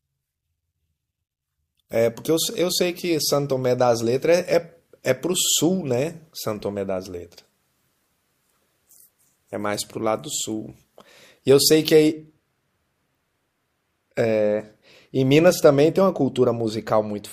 Porque eu, eu sei que Santo Tomé das Letras é, é, é pro sul, né? Santo Tomé das Letras. É mais pro lado sul. E eu sei que aí, em Minas também tem uma cultura musical muito